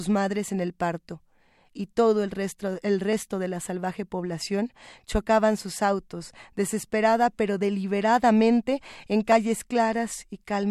madres en el parto, y todo el resto, el resto de la salvaje población chocaban sus autos, desesperada pero deliberadamente, en calles claras y calmas